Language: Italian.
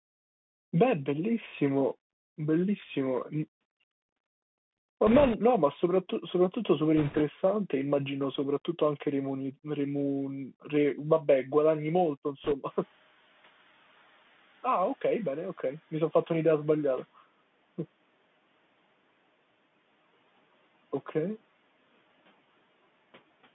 Beh, bellissimo, bellissimo. Mm. Ma ma- no, ma soprattutto, soprattutto super interessante, immagino soprattutto anche remun, remun- re- vabbè, guadagni molto, insomma. Ah, ok, bene, ok. Mi sono fatto un'idea sbagliata. Ok.